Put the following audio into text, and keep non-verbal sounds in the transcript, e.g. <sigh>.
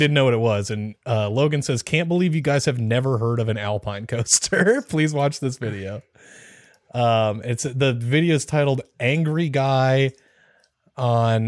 didn't know what it was. And uh, Logan says, "Can't believe you guys have never heard of an Alpine <laughs> coaster. Please watch this video." Um, it's the video is titled "Angry Guy on